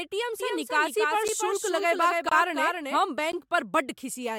एटीएमसँ निकासी पर शुल्क लगयबाक कारणेँ हम बैंक पर बड्ड खिसियाल